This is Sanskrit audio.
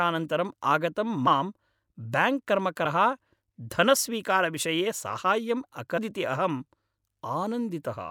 निमेषानन्तरम् आगतं मां ब्याङ्क् कर्मकरः धनस्वीकारविषये साहाय्यम् अकरोदिति अहम् आनन्दितः